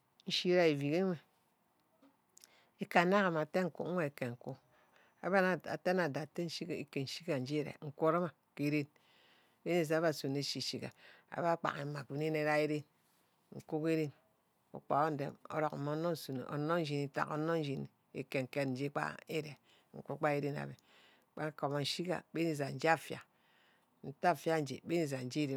ínchi dîa efik ewe ícanawa nkuewe nkeku abangha nte na do íkeshìga. inkeshiga je ere nkura ke ren îgaha abe suno shi shí ga abe gbanha ema asene diaren. uku-erem orock mme onor nsuno. onor nshini dark. onor nshini ken kate ba îre. mbor ren abe. abe ashiga nje affía. nte affía nje, nje ren